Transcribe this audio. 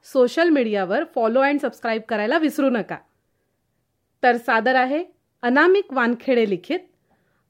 social मीडियावर follow and subscribe करायला विसरू नका तर सादर आहे अनामिक वानखेडे लिखित